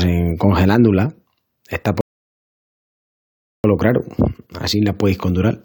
encongelandu-la, está polo craru, assín la pueis condural.